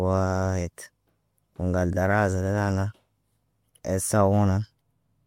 marawaayit. Ŋgal daraza tə naaŋga, el sawo nan